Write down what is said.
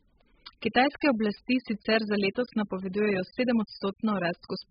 Kitajske oblasti sicer za letos napovedujejo sedemodstotno rast